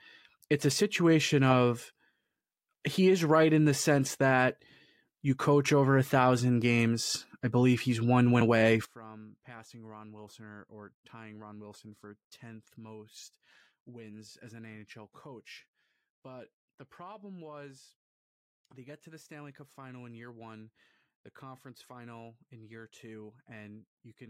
it's a situation of he is right in the sense that you coach over a thousand games I believe he's one win away from passing Ron Wilson or, or tying Ron Wilson for 10th most wins as an NHL coach. But the problem was they get to the Stanley Cup final in year one, the conference final in year two, and you can